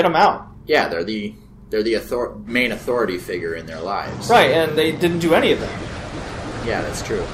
them out. Yeah, they're the they're the author- main authority figure in their lives. Right, and they didn't do any of that. Yeah, that's true.